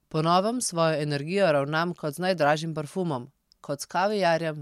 Po novem s svojo energijo ravnam kot z najdražjim parfumom, kot s kaviarjem